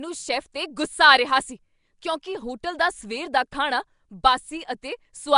chef 'ਤੇ ਗੁੱਸਾ ਆ ਰਿਹਾ ਸੀ ਕਿਉਂਕਿ ਹੋਟਲ ਦਾ ਸਵੇਰ ਦਾ ਖਾਣਾ ਬਾਸੀ ਅਤੇ